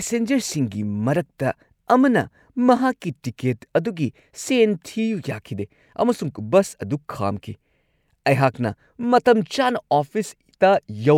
ꯄꯦꯁꯦꯟꯖꯔꯁꯤꯡꯒꯤ ꯃꯔꯛꯇ ꯑꯃꯅ ꯃꯍꯥꯛꯀꯤ ꯇꯤꯀꯦꯠ ꯑꯗꯨꯒꯤ ꯁꯦꯟ ꯊꯤꯌꯨ ꯌꯥꯈꯤꯗꯦ, ꯑꯃꯁꯨꯡ ꯕꯁ ꯑꯗꯨ ꯈꯥꯝꯈꯤ ꯫ ꯑꯩꯍꯥꯛꯅ ꯃꯇꯝꯆꯥꯅ ꯑꯣꯐꯤꯁꯇ